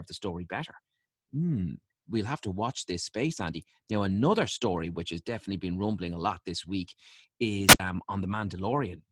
the story better. Hmm, we'll have to watch this space, Andy. Now, another story which has definitely been rumbling a lot this week is um, on The Mandalorian